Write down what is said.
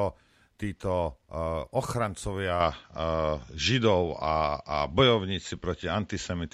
títo uh, ochrancovia uh, židov a, a bojovníci proti antisemitizmu